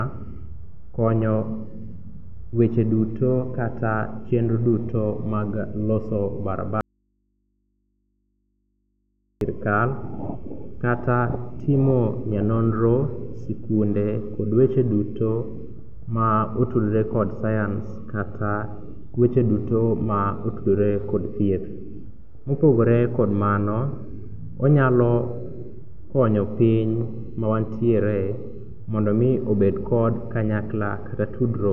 konyo weche duto kata chenro duto mag loso barabara sirikal kata timo nyanonro, sikunde kod weche duto ma otudre kod science kata weche duto ma otudore kod thieth. Mopogore kod mano, onyalo konyo piny mawantiere mondo omi obed kod kanyakla kata tudruok